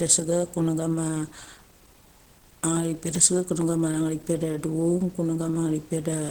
de segek kunangga ma angthet pet de devaong kunangga ma ngthitpet de